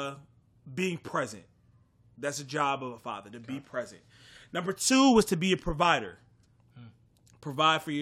being present. That's a job of a father to okay. be present. Number two was to be a provider. Hmm. Provide for your